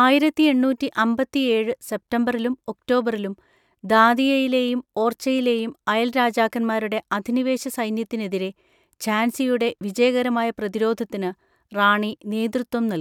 ആയിരത്തി എണ്ണൂറ്റി അമ്പത്തിഏഴ് സെപ്‌റ്റംബറിലും ഒക്‌ടോബറിലും ദാതിയയിലെയും ഓർച്ചയിലെയും അയൽ രാജാക്കന്മാരുടെ അധിനിവേശ സൈന്യത്തിനെതിരെ ഝാൻസിയുടെ വിജയകരമായ പ്രതിരോധത്തിന് റാണി നേതൃത്വം നൽകി.